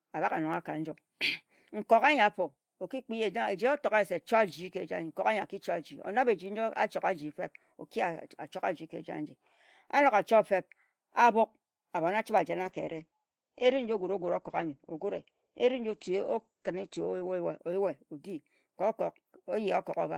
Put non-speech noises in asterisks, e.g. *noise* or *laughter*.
abak anungha ka nju *noise* nkok ayi afo ano, okpi nyi otor nyi ator nyi achor aji ka aji angi. A nok a chor fem, a buk, ohbon achibe a jena ka ehri eri nji ogu rugu re, ehri nji owue owue, owue odi. Ka oyehe okok obhe.